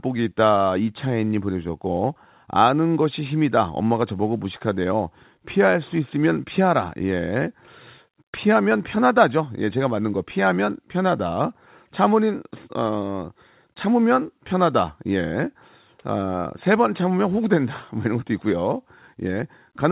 복이 있다. 이차혜님 보내주셨고 아는 것이 힘이다. 엄마가 저보고 무식하대요. 피할 수 있으면 피하라. 예. 피하면 편하다죠. 예, 제가 맞는 거. 피하면 편하다. 참으린, 어, 참으면 편하다. 예. 아, 어, 세번 참으면 호구된다. 뭐 이런 것도 있고요. 예.